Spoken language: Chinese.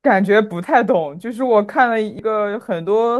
感觉不太懂。就是我看了一个很多